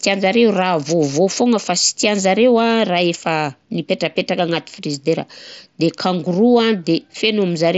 tianjareo raha vôvô foana an, sy tianjareo a raha efa mipetrapetraka agnaty frizidera. De Kangoroa a, feno amizare